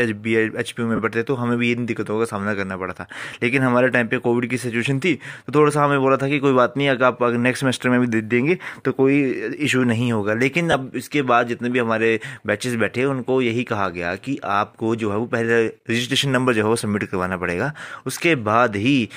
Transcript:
H B H P में बैठते तो हमें भी इन दिक्कतों का सामना करना पड़ा था लेकिन हमारे टाइम पे कोविड की सिचुएशन थी तो थोड़ा सा हमें बोला था कि कोई बात नहीं अगर आप नेक्स्ट सेमेस्टर में भी दे देंगे तो कोई इशू नहीं होगा लेकिन अब इसके बाद जितने भी हमारे बैचेस बैठे उनको यही कहा गया कि आपको जो है वो पहले रजिस्ट्रेशन नंबर जो है वो सबमिट करवाना पड़ेगा उसके बाद ही